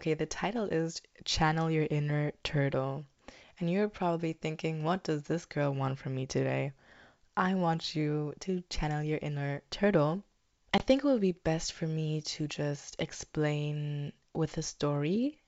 Okay, the title is Channel Your Inner Turtle. And you're probably thinking, what does this girl want from me today? I want you to channel your inner turtle. I think it would be best for me to just explain with a story